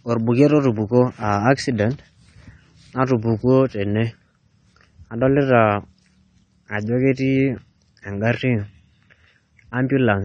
orbuket otupukuo accident otupukuo tene. adoolta ajo ketii agari ambulance.